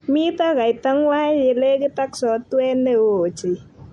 Mito kaita ngwang ye lekit ak sotwee ne oo ochei.